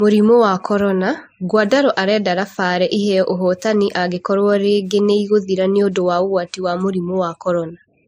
Mũrimũ wa Korona: Nguandaro arenda Lapare ĩheyo ũhotani angĩkorwo rigi nĩ ĩgũthira nĩũndũ wa ũgwati wa mũrimũ wa Korona.